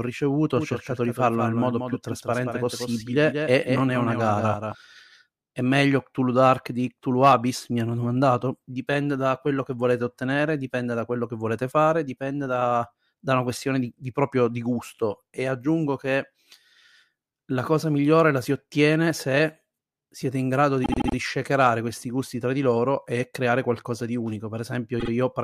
ricevuto, ho cercato di farlo nel modo più trasparente possibile e non è una gara. È meglio Cthulhu Dark di Cthulhu Abyss? Mi hanno domandato. Dipende da quello che volete ottenere, dipende da quello che volete fare, dipende da, da una questione di, di proprio di gusto. E aggiungo che la cosa migliore la si ottiene se siete in grado di shakerare questi gusti tra di loro e creare qualcosa di unico. Per esempio, io